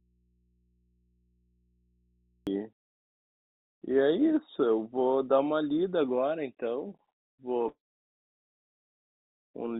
E, e é isso, eu vou dar uma lida agora, então. Vou um